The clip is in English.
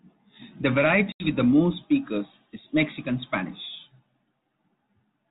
The variety with the most speakers is Mexican Spanish.